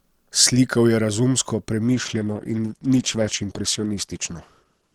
Slikal je razumsko, premišljeno in nič več impresionistično.